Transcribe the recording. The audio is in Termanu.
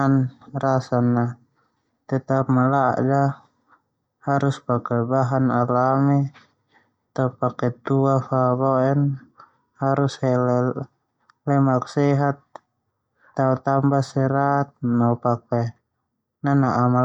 nan rasan ladan a tetap malada, harus pake bahan alami, ta pake tua, harus hele lemak sehat, tao tamba serat no pake nana'ak